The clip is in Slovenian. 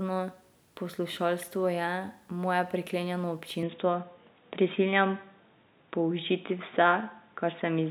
poslušalstvo je, moje priklenjeno občinstvo, prisiljen použiti vse, kar se mi